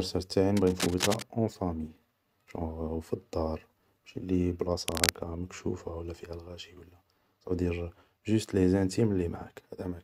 تاعي نبغي نفوتها اون فامي, جونغ و في الدار ماسي في بلاصة هاكا مكشوفة ولا فيها غاشي ولا, سافودير جوست لي زانتيم اللي معاك, هادا مكان